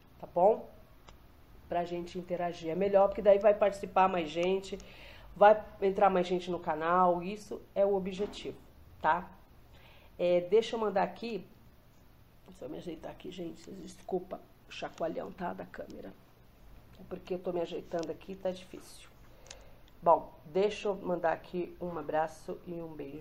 tá bom? para a gente interagir. É melhor, porque daí vai participar mais gente, vai entrar mais gente no canal, isso é o objetivo, tá? É, deixa eu mandar aqui, deixa eu me ajeitar aqui, gente, desculpa o chacoalhão, tá, da câmera. É porque eu tô me ajeitando aqui, tá difícil. Bom, deixa eu mandar aqui um abraço e um beijo,